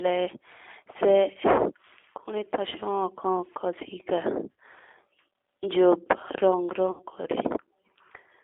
से तो शॉक होन कोसी का या